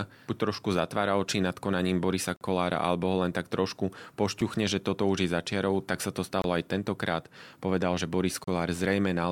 trošku zatvára oči nad konaním Borisa Kolára alebo ho len tak trošku pošťuchne, že toto už je začiarov, tak sa to stalo aj tentokrát. Povedal, že Boris Kolár zrejme